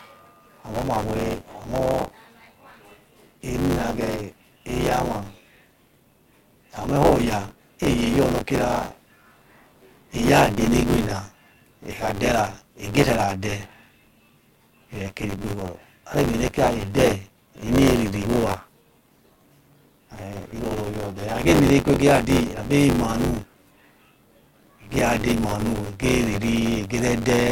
amor ma enieramo nike ra ni mi geh mageh more amorna amo eminakhe oya ma amoikhieya eradenewe na ekhadera evarede erekiri kpeghoro are mienekira ede eneriri wowa eh iroroyor eh iroroyor who egera di madu egariri eh eh gerade